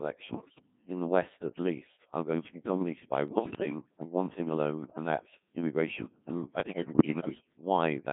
elections, in the West at least, are going to be dominated by one thing and one thing alone, and that's immigration. And I think everybody knows why that